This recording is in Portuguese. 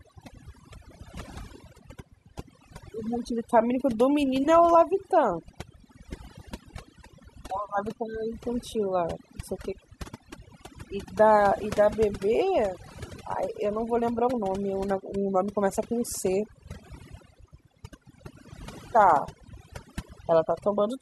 O multivitamínico do menino é o Lavitan. É o Lavitan infantil lá, não sei o que E da, e da bebê, ai, eu não vou lembrar o nome, o na- o nome começa com C. Tá, ela tá tomando